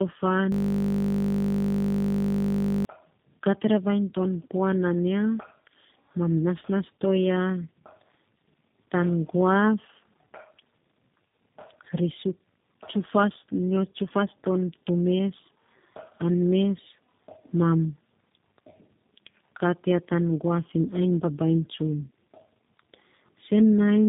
fan kat ravainy ton puan nan nia, mam nasnas to ya tan guaf, ri tsufas to tu mes, tsufas. Nyo tsufas to mes an mes mam kat ya tan guaf iny ainy babainy tsun. Sen nainy